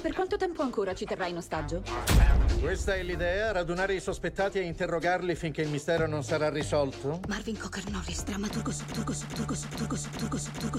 per quanto tempo ancora ci terrà in ostaggio? Questa è l'idea? Radunare i sospettati e interrogarli finché il mistero non sarà risolto? Marvin Cocker Norris, drammaturgo sopravvalutato.